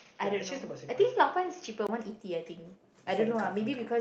I don't know I think laoban is cheaper one-eighty I think I don't know ah maybe because